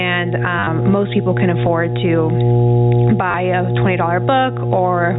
and um, most people can afford to buy a $20 book or